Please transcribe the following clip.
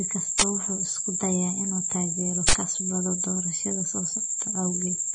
Siyaasi kastaa wuxuu isku dayaa inuu taageero kasbado doorashada soo socota awgeed.